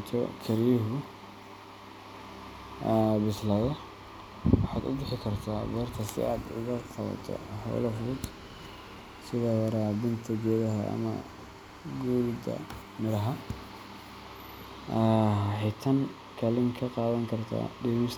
cunto kariyuhu bislaado, waxaad u bixi kartaa beerta si aad u qabato hawlo fudud, sida waraabinta geedaha ama guridda miraha. Waxay tani kaalin ka qaadan kartaa dhimista